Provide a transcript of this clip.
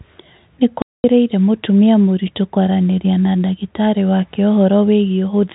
nĩ kwagĩrĩire mũtumia mũritũ kwaranĩria na ndagĩtarĩ wake ũhoro wĩgiĩ ũhũthĩri